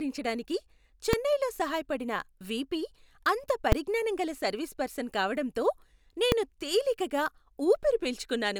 పరిష్కరించటానికి చెన్నైలో సహాయపడిన వీపీ అంత పరిజ్ఞానం గల సర్వీస్ పర్సన్ కావడంతో నేను తేలికగా ఊపిరి పీల్చుకున్నాను.